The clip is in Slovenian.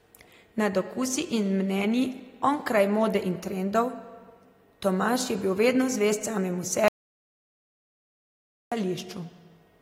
Nad okusi in mnenji, onkraj mode in trendov, Tomaž je bil vedno zvest samemu sebi Gledališču.